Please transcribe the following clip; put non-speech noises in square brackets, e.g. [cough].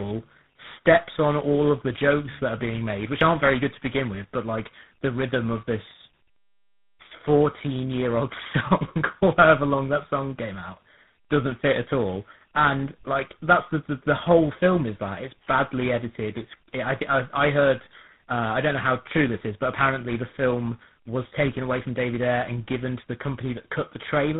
all steps on all of the jokes that are being made, which aren't very good to begin with, but like the rhythm of this 14 year old [laughs] song or however long that song came out doesn't fit at all and like that's the, the the, whole film is that it's badly edited it's I, I i heard uh, i don't know how true this is but apparently the film was taken away from david ayer and given to the company that cut the trailer